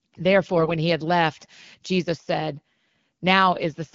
Therefore, when he had left, Jesus said, Now is the Son